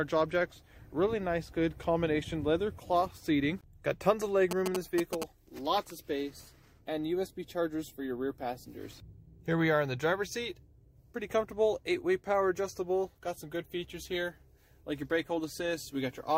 large objects. Really nice, good combination leather cloth seating. Got tons of legroom in this vehicle, lots of space, and USB chargers for your rear passengers. Here we are in the driver's seat. Pretty comfortable, eight-way power adjustable. Got some good features here, like your brake hold assist. We got your